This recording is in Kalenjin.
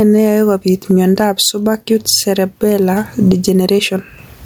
neyoe kobit miondop subacute cerebellar degeneration?